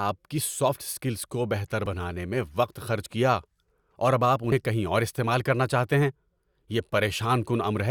آپ کی soft skills کو بہتر بنانے میں وقت خرچ کیا، اور اب آپ انہیں کہیں اور استعمال کرنا چاہتے ہیں؟ یہ پریشان کن امر